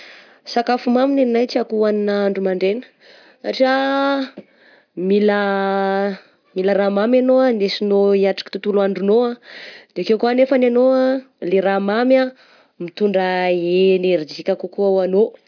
Sakafo mamy nenahy ny tiako hohagnina andro mandraigna satria ah mila mila raha mamy anao andesinao hiatrika ny tontolo andronao ah, de akeo ko nefany anao ah ,le raha mamy ah mitondra enerjika kokoa ho anao,